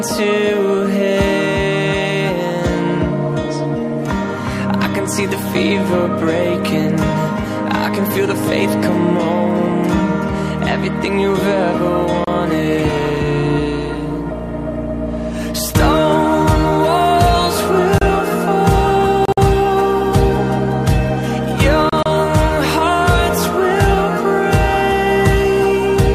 to him? see the fever breaking I can feel the faith come on Everything you've ever wanted